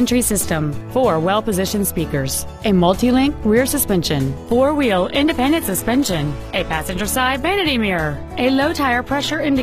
entry system, four well-positioned speakers, a multi-link rear suspension, four-wheel independent suspension, a passenger side vanity mirror, a low tire pressure